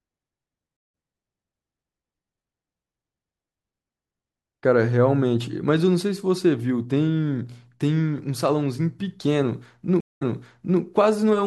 Cara, realmente. Mas eu não sei se você viu, tem tem um salãozinho pequeno. Não- quase não é um